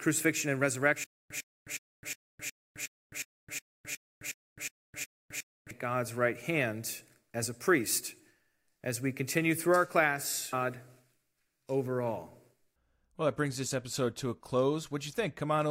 crucifixion and resurrection at God's right hand as a priest as we continue through our class, God over all. Well, that brings this episode to a close. What'd you think? Come on